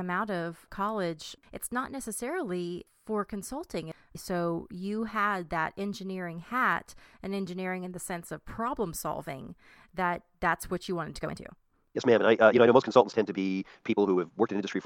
out of college it's not necessarily for consulting so you had that engineering hat and engineering in the sense of problem solving that that's what you wanted to go into Yes, ma'am. And I, uh, you know, I know most consultants tend to be people who have worked in industry for